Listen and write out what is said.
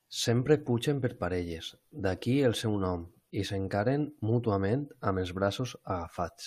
Sempre pugen per parelles, d'aquí el seu nom, i s'encaren mútuament amb els braços agafats.